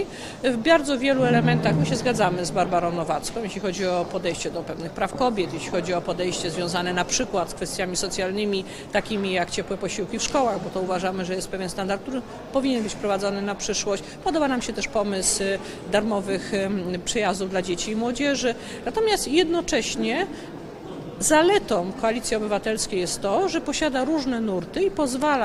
W bardzo wielu elementach my się zgadzamy z Barbarą Nowacką, jeśli chodzi o podejście do pewnych praw kobiet, jeśli chodzi o podejście związane na przykład z kwestiami socjalnymi, takimi jak ciepłe posiłki w szkołach, bo to uważamy, że jest pewien standard, który powinien być wprowadzony na przyszłość. Podoba nam się też pomysł darmowych przyjazdów dla dzieci i młodzieży. Natomiast jednocześnie nie. Zaletą Koalicji Obywatelskiej jest to, że posiada różne nurty i pozwala